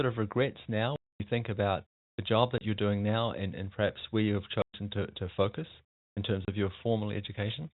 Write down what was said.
of regrets now think about the job that you're doing now and, and perhaps where you have chosen to, to focus in terms of your formal education?